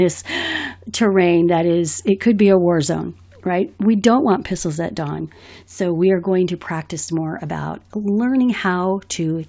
this terrain that is, it could be a war zone, right? We don't want pistols at dawn. So, we are going to practice more about learning how to